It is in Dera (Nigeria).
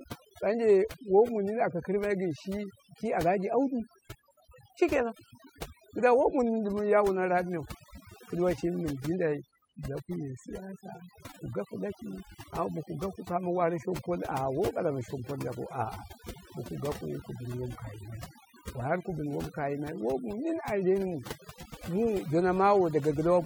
ɓanje woi mu nini aka kɨr mai gɨn shi ki alhaji audu shi kenan kɨdda woi mu nini yaa wuna raap meu. Kɨduwa shimi mɨn jindai kuye siyasa ku gaku laki amma boku gaku kamo wadre shompol ah woi ɓala ma shompol lakiu ah, boku gaku ku bɨn wom ka yimai bo har ku bɨn womu ka yimai woi mu nini an renɨmuu, mu dona mawo daga gɨlwol